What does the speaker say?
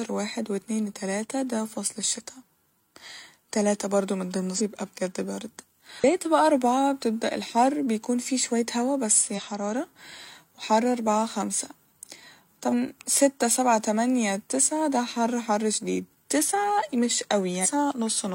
واحد واتنين وتلاتة ده فصل الشتا ، تلاتة برضه من ضمن بيبقى بجد برد بداية بقى أربعة بتبدأ الحر بيكون في شوية هوا بس الحرارة وحر أربعة خمسة وطبعا ستة سبعة تمانية تسعة ده حر حر شديد ، تسعة مش أوي يعني تسعة نص